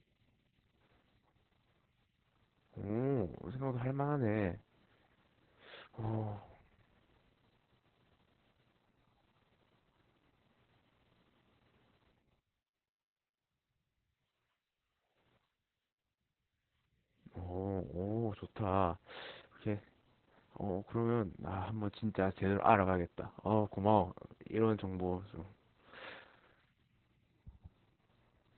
오, 생각보다 할만하네. 오, 오, 오, 좋다. 그게 어, 그러면, 아, 한번 진짜 제대로 알아봐야겠다. 어, 고마워. 이런 정보 좀.